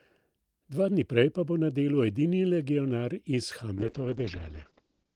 Dva dni prej pa bo na delu edini legionar iz Hamletove dežele.